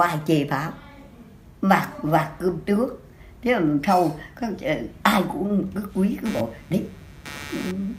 qua chê pháo vạc vạc cơm trước thế mà sau các ờ, ai cũng cứ quý cứ bảo đấy